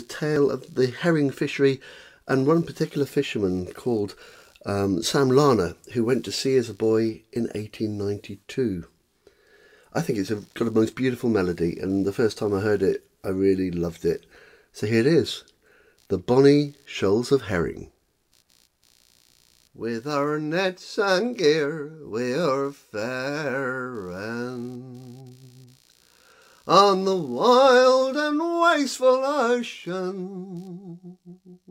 tale of the herring fishery and one particular fisherman called um, Sam Larner who went to sea as a boy in 1892. I think it's a, got a most beautiful melody and the first time I heard it I really loved it. So here it is, The Bonnie Shoals of Herring. With our nets and gear we are faring on the wild and wasteful ocean.